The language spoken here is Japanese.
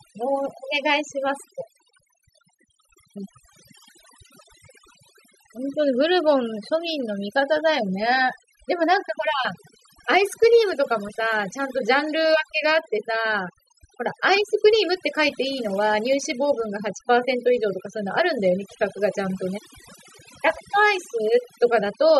もうお願いしますと。うん。本当にブルボン庶民の味方だよね。でもなんかほら、アイスクリームとかもさ、ちゃんとジャンル分けがあってさ、ほら、アイスクリームって書いていいのは乳脂肪分が8%以上とかそういうのあるんだよね、規格がちゃんとね。ラクトアイスとかだと、